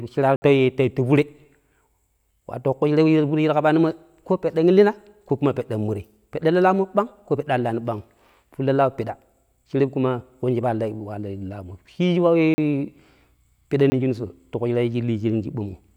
i shiraaro ta fure, wato ƙushura shira ƙapanimmo ko teɗɗe illina ko kuma teɗɗen muri, teɗɗe ta nla laaumo bang ko ƙuma teɗɗe ar laani ɓangm, fudi la laau piɗa sharep kuma ƙunji wala-walai laaumo shilji piɗa nong tuƙushira shi liijin cibaamo.